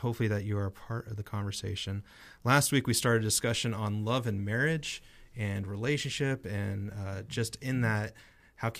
hopefully that you are a part of the conversation. Last week, we started a discussion on love and marriage and relationship, and uh, just in that, how